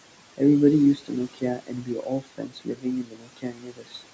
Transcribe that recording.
everybody used A Nokia and we were all friends living in the Nokia universe